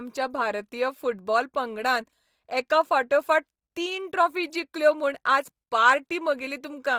आमच्या भारतीय फुटबॉल पंगडान एकाफाटोफाट तीन ट्रॉफी जिखल्यो म्हूण आज पार्टी म्हगेली तुमकां.